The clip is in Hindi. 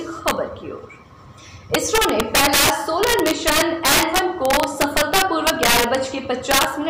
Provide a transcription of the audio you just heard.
खबर की ओर इसरो ने पहला सोलर मिशन एल को सफलतापूर्वक ग्यारह बज के पचास